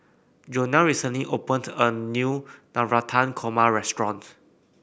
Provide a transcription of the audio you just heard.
Jonell recently opened a new Navratan Korma restaurant